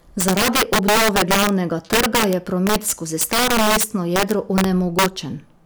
Zaradi obnove Glavnega trga je promet skozi staro mestno jedro onemogočen.